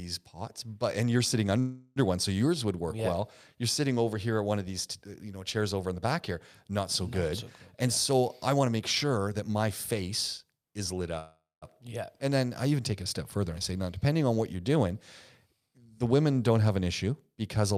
these pots but and you're sitting under one so yours would work well you're sitting over here at one of these you know chairs over in the back here not so, not good. so good. and so i want to make sure that my face is lit up yeah and then i even take it a step further and say now depending on what you're doing the women don't have an issue because a